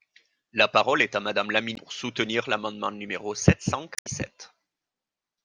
La parole est à Madame la pour soutenir l’amendement numéro sept cent quatre-vingt-dix-sept.